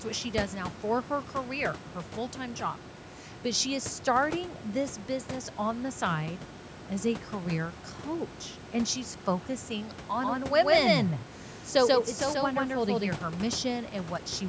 what she does now for her career, her full time job. But she is starting this business on the side as a career coach, and she's focusing on women. So it's so wonderful to hear her mission and what she